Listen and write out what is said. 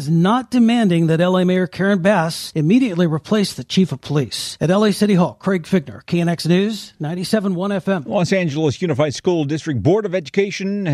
is not demanding that LA Mayor Karen Bass immediately replace the chief of police. At LA City Hall, Craig Fiegener, KNX News, 97.1 FM. Los Angeles Unified School District Board of Education